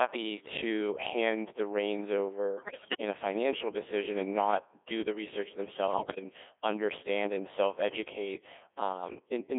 happy to hand the reins over in a financial decision and not do the research themselves and understand and self educate um, in, in